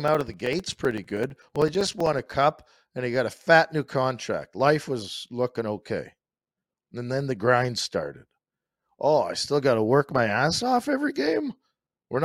out of the gates pretty good. Well, he just won a cup and he got a fat new contract. Life was looking okay. And then the grind started. Oh, I still got to work my ass off every game? We're